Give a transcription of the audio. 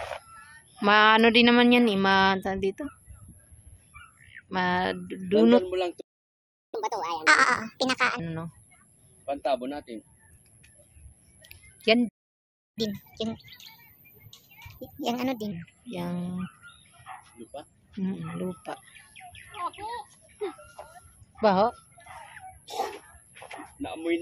Maano din naman yan eh. Ma, dito. Madunot. Bandan mo lang itong bato. Ayan. Oo, oo, oo. Pinaka ano, no? Pantabo natin. Yan din. Yung, yung ano din. Yung... Lupa? Mm, lupa. Baho? Naamoy